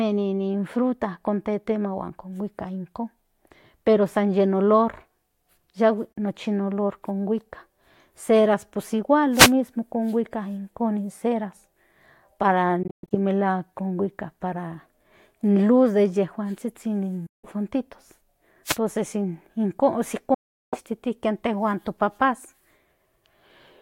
in fruta kuak tetema huan kinhuika ijkon pero san yin olor yahui nochi non konhika ceras pues igual ijkin kihuika ijko in cera para nejki melahuak kinhuika in luz den yejuazhizhin difuntitos tonces ijkon kon otechitejki intejuan to pa'pas